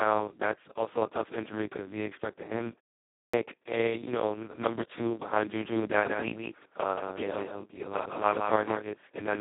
now. That's also a tough injury because we expected him to take a, you know, n- number two behind Juju, that leap, uh, and get, a, get a, lot, a, lot, of targets in that